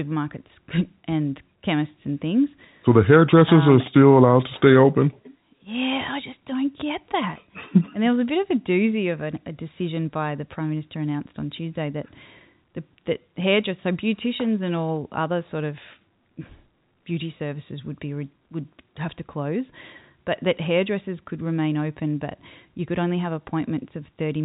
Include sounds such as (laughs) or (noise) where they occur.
supermarkets (laughs) and chemists and things. So the hairdressers um, are still allowed to stay open? Yeah, I just don't get that. (laughs) and there was a bit of a doozy of an, a decision by the Prime Minister announced on Tuesday that the that hairdressers, so beauticians and all other sort of beauty services would be re- would have to close, but that hairdressers could remain open, but you could only have appointments of 30